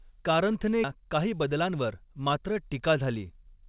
कारंथने काही बदलांवर मात्र टीका झाली.